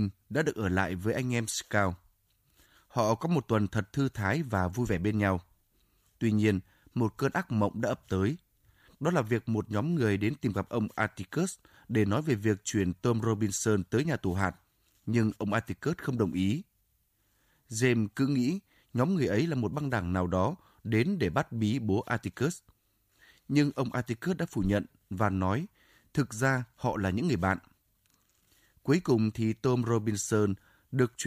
đã được ở lại với anh em Scout. Họ có một tuần thật thư thái và vui vẻ bên nhau. Tuy nhiên, một cơn ác mộng đã ập tới. Đó là việc một nhóm người đến tìm gặp ông Atticus để nói về việc chuyển Tom Robinson tới nhà tù hạt, nhưng ông Atticus không đồng ý. James cứ nghĩ nhóm người ấy là một băng đảng nào đó đến để bắt bí bố Atticus – nhưng ông Atikert đã phủ nhận và nói thực ra họ là những người bạn. Cuối cùng thì Tom Robinson được chuyển